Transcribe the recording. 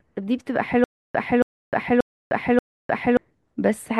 دي بتبقى حلوه بس